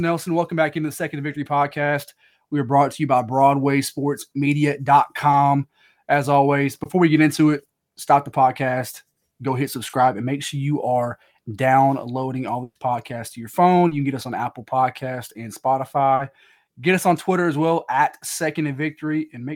Nelson. Welcome back into the Second Victory podcast. We are brought to you by BroadwaySportsMedia.com. As always, before we get into it, stop the podcast, go hit subscribe, and make sure you are downloading all these podcasts to your phone. You can get us on Apple Podcast and Spotify. Get us on Twitter as well at Second and Victory, and make